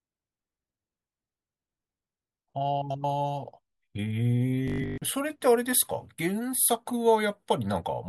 ああ、ええそれってあれですか原作はやっぱりなんか、